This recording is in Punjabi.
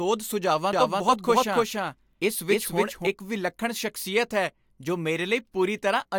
ਸੋਧ ਸੁਝਾਵਾਂ ਤੋਂ ਬਹੁਤ ਖੁਸ਼ ਹਾਂ। ਇਸ ਵਿੱਚ ਹੁਣ ਇੱਕ ਵਿਲੱਖਣ ਸ਼ਖਸੀਅਤ ਹੈ ਜੋ ਮੇਰੇ ਲਈ ਪੂਰੀ ਤਰ੍ਹਾਂ